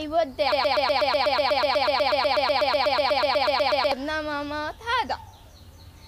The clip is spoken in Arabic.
يودع طلبناه ما مات هذا